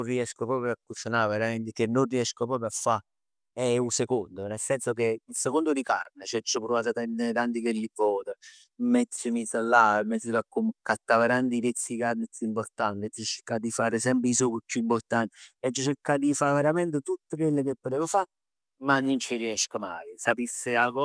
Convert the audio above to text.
riesco proprio a cucinà, veramente che non riesco proprio a fà è 'o secondo. Nel senso che il secondo di carne, c'aggio pruvat tant 'e chelli vot, miettet là, m'aggio jut 'a accattà veramente 'e piezz 'e carne chiù important, aggio cercato e fare semp 'e sughi chiù importanti, aggio cercat 'e fa veramente tutt chell che putev fa ma nun ci riesco maje. Sapiss 'a